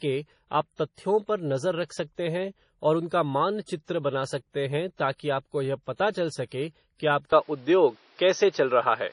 करके, आप तथ्यों पर नजर रख सकते हैं और उनका मानचित्र बना सकते हैं ताकि आपको यह पता चल सके कि आपका उद्योग कैसे चल रहा है।